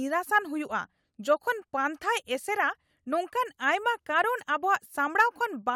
ᱱᱤᱨᱟᱥᱟᱱ ᱦᱩᱭᱩᱜᱼᱟ ᱡᱚᱠᱷᱚᱱ ᱯᱟᱱᱛᱷᱟᱭ ᱮᱥᱮᱨᱟ ᱱᱚᱝᱠᱟᱱ ᱟᱭᱢᱟ ᱠᱟᱨᱚᱱ ᱟᱵᱚᱣᱟᱜ ᱥᱟᱢᱵᱲᱟᱣ ᱠᱷᱚᱱ